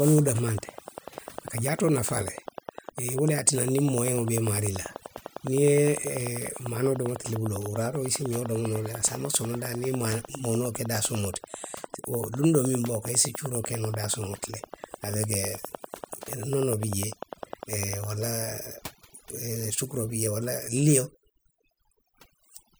baluo danmaŋ nteŋ, a ka jaatoo nafaa le, wo le ye a tinna niŋ moyeŋo be i maarii la. niŋ i ye maanoo domo tilibiloo, wuraaroo i se ňoo domo noo le a saamoo somondaa niŋ i ye, i ye moonoo ke daasoomoo ti. Luŋ doo miŋ be wo kaŋ i se cuuroo ke noo daasoomoo ti le. Aweki nonoo bi jee walla sukuroo bi jee, walla lio.,.